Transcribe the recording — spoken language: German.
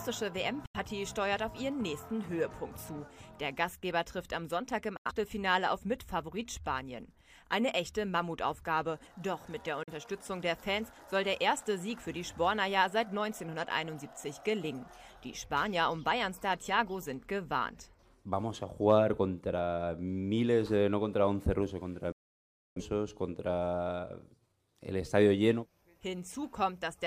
russische WM-Party steuert auf ihren nächsten Höhepunkt zu. Der Gastgeber trifft am Sonntag im Achtelfinale auf Mitfavorit Spanien. Eine echte Mammutaufgabe. Doch mit der Unterstützung der Fans soll der erste Sieg für die Sporner ja seit 1971 gelingen. Die Spanier um Bayern-Star Thiago sind gewarnt. vamos a jugar contra miles, de, eh, no contra 11 Russen, contra rusos, contra el estadio lleno. Hinzu kommt, dass